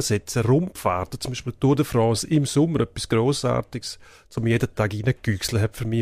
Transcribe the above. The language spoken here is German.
setzen, Rundfahrten, zum Beispiel Tour de France im Sommer, etwas Grossartiges, zum jeden Tag reingüchseln, hat für mich